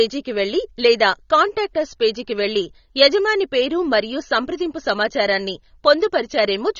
పేజీకి వెళ్లి లేదా కాంటాక్ట్ అస్ పేజీకి వెళ్లి యజమాని పేరు మరియు సంప్రదింపు సమాచారాన్ని పొందుపరిచారేమో